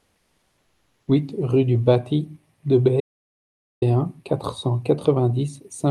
huit rue du Pâtis de Bey, et un, quatre cent quatre-vingt-dix,